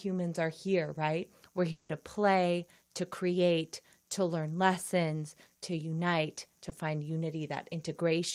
humans are here, right? We're here to play, to create, to learn lessons, to unite, to find unity, that integration.